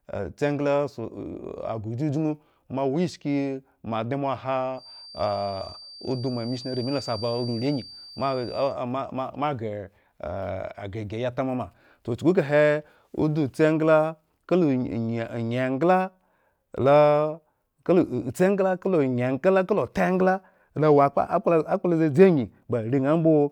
tsi engla sa ghre ujujgyun moawoishki moadimo aha ah udumo ami shonari milo se aba uriri angyi mo moaghere igeyi atamam toh chuku kahe udu otsi engla kala onyi ony onye engla lo kala otsi engla kala onye engla kala kala ota engla lo wo akpa akpa dzi agyi ba areŋha mbo